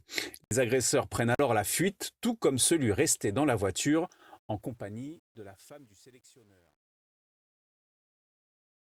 Les agresseurs prennent alors la fuite, tout comme celui resté dans la voiture en compagnie de la femme du sélectionneur. Michel Hidalgo précise